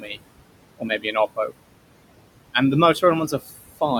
or maybe an Oppo." And the Motorola ones are